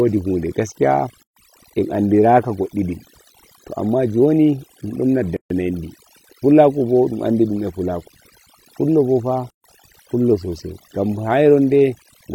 hude gaskiya en andiraka goɗɗidin joni dun don nazane enɗi enen fulbe bo fulakubo dun fulɓe sossai sa ire wande